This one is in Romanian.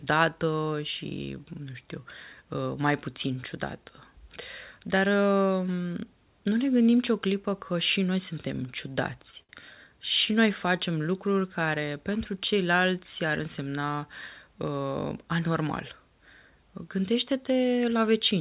ciudată și, nu știu, uh, mai puțin ciudată. Dar uh, nu ne gândim ce o clipă că și noi suntem ciudați. Și noi facem lucruri care pentru ceilalți ar însemna uh, anormal. Gândește-te la vecini.